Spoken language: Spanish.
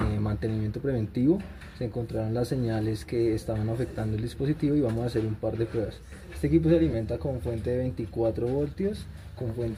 eh, mantenimiento preventivo, se encontraron las señales que estaban afectando el dispositivo y vamos a hacer un par de pruebas. Este equipo se alimenta con fuente de 24 voltios, con fuente